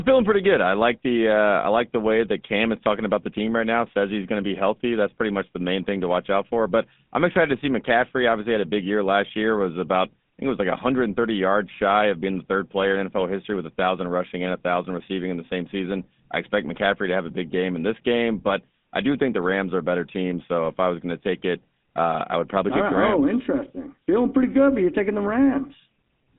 feeling pretty good. I like the uh, I like the way that Cam is talking about the team right now. Says he's going to be healthy. That's pretty much the main thing to watch out for. But I'm excited to see McCaffrey. Obviously, had a big year last year. Was about I think it was like 130 yards shy of being the third player in NFL history with a thousand rushing and a thousand receiving in the same season. I expect McCaffrey to have a big game in this game, but I do think the Rams are a better team. So if I was going to take it, uh, I would probably take right. the oh, Rams. Oh, interesting. Feeling pretty good, but you're taking the Rams.